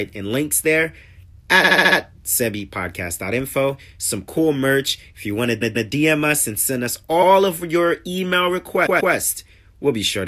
and links there at sebipodcast.info. Some cool merch. If you want to DM us and send us all of your email requests, we'll be sure